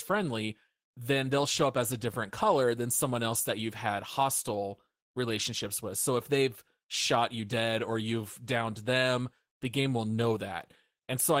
friendly, then they'll show up as a different color than someone else that you've had hostile relationships with. So if they've shot you dead or you've downed them, the game will know that. And so I